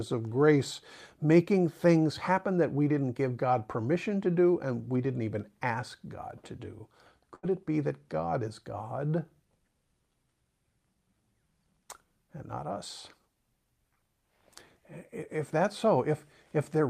of grace, making things happen that we didn't give God permission to do and we didn't even ask God to do. Could it be that God is God and not us? if that's so, if if there